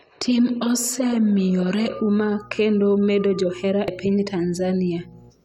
tim osemiyore uma kendo medo johera e piny Tanzania